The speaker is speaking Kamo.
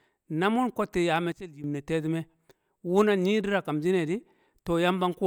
na mu kwetii yaa me̱cce̱l yim ne te̱tu̱me̱ tetime wu na nyii dir a kam shi̱ne̱ di, to, yamba nkuwo